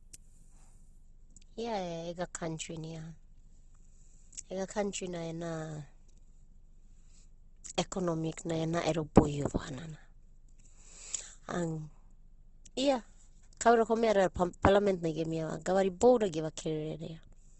ia ega kantri na ena ekonemik na ena'edo borova a'anana an ia kauda kome'adada palament nai gemia ro'va a'adada gavada iboudadai